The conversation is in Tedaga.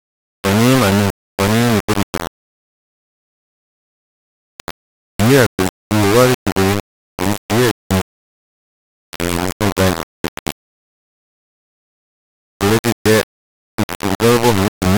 Goni-ĩ mannu, goni-ĩ ni budi čunubu yî a kôi čî, weru čîdoo, kôi yî a čîĩ hanayini huzayunu ni tigiri ôrozi de njunubu hunu kînniĩ